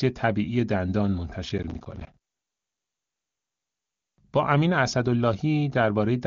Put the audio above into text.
طبیعی دندان منتشر میکنه. با امین اسداللهی درباره